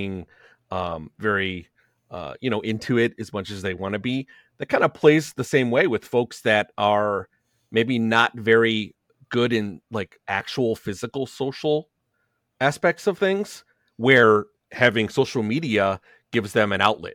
being um, very, uh, you know, into it as much as they want to be. That kind of plays the same way with folks that are maybe not very good in like actual physical social aspects of things, where having social media gives them an outlet